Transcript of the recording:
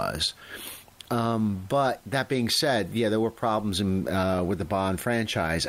was. Um, but that being said, yeah, there were problems in, uh, with the Bond franchise